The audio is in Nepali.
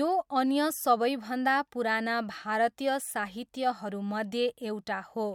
अन्य सबैभन्दा पुराना भारतीय साहित्यहरूमध्ये एउटा हो।